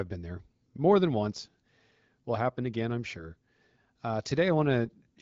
I've been there more than once. Will happen again, I'm sure. Uh, today, I want to